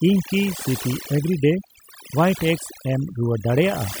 ᱤᱧ ᱠᱤ ᱥᱤᱯᱤ ᱮᱵᱷᱨᱤᱰᱮ ᱦᱣᱟᱭᱤᱴ ᱮᱜᱜᱥ ᱮᱢ ᱨᱩᱣᱟᱹᱲ ᱫᱟᱲᱮᱭᱟᱜᱼᱟ?